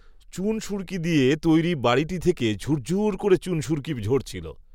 চুনসুরকি দিয়ে তৈরি বাড়িটি থেকে ঝূর ঝূর করে, চুনসুরকি ঝরছিল